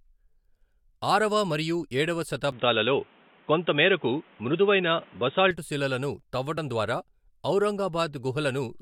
ఆరవ మరియు ఏడవ శతాబ్దాలలో కొంత మేరకు మృదువైన బసాల్టుశిలలను తవ్వడం ద్వారా ఔరంగాబాద్ గుహలను